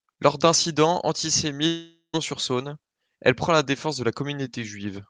Lors d'incidents antisémites Chalon-sur-Saône, elle prend la défense de la communauté juive.